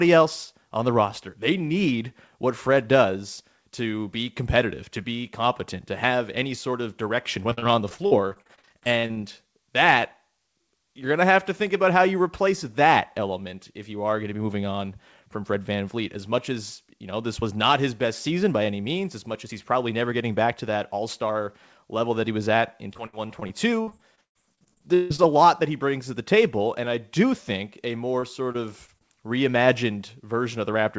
else on the roster. They need what Fred does to be competitive, to be competent, to have any sort of direction when they're on the floor. And that you're going to have to think about how you replace that element if you are going to be moving on from Fred VanVleet. As much as, you know, this was not his best season by any means, as much as he's probably never getting back to that all star level that he was at in 21 22, there's a lot that he brings to the table. And I do think a more sort of reimagined version of the Raptors